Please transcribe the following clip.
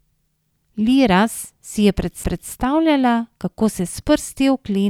Liraz si je predstavljala, kako se s prsti oklene